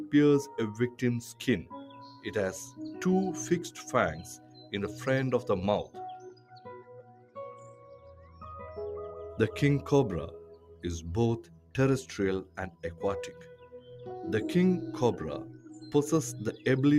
pierce a victim's skin. It has two fixed fangs in a friend of the mouth. The king cobra is both terrestrial and aquatic. The king cobra possesses the ability